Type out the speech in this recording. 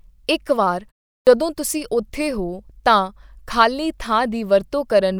ਇੱਕ ਵਾਰ ਜਦੋਂ ਤੁਸੀਂ ਉੱਥੇ ਹੋ, ਤਾਂ ਖ਼ਾਲੀ ਥਾਂ ਦੀ ਵਰਤੋਂ ਕਰਨ